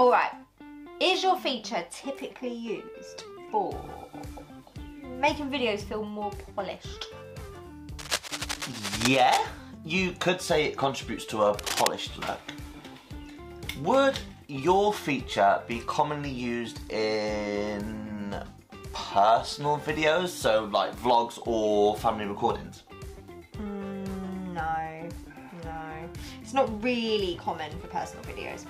Alright, is your feature typically used for making videos feel more polished? Yeah, you could say it contributes to a polished look. Would your feature be commonly used in personal videos, so like vlogs or family recordings? Mm, no, no. It's not really common for personal videos.